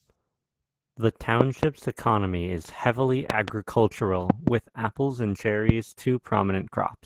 The township's economy is heavily agricultural, with apples and cherries two prominent crops.